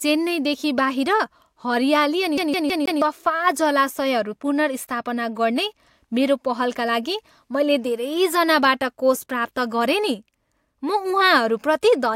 चेन्नईदेखि बाहिर हरियाली अनि सफा जलाशयहरू पुनर्स्थापना गर्ने मेरो पहलका लागि मैले धेरैजनाबाट कोष प्राप्त गरेँ नि। म उहाँहरूप्रति